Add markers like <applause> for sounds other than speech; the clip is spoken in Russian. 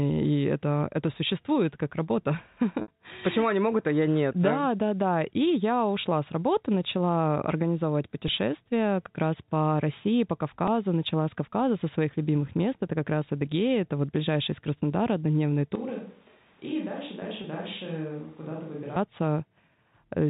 и это, это существует как работа. <laughs> Почему они могут, а я нет? Да, да, да. да. И я ушла с работы, начала организовывать путешествия как раз по России, по Кавказу, начала с Кавказа, со своих любимых мест. Это как раз Адыгея, это вот ближайшие из Краснодара, однодневные туры. И дальше, дальше, дальше куда-то выбираться то